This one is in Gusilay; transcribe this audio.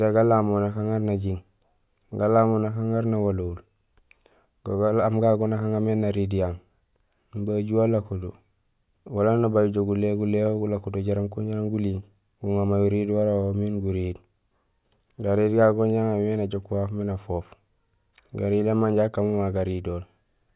galamool nak aŋaar najiiŋ, galamool nak aŋaar nawalowul. Go galaam gagu go nak aŋarmé nariir yang imbi aju alako do wala nabaaj do guléé, guléhol gulakao do jaraam kun jaraam guling, guŋar may uriir wara wo miin guriir. Gariir go inja aŋaar mé najook waaf miin afoop. Garira ma inja akaan mama garirool.